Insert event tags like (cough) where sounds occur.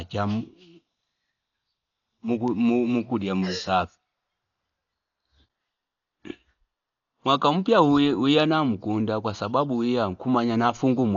chamu mukulya mumasaka (noise) mwaka mpya wiya namkunda kwa sababu wiya kumanaya nafunga u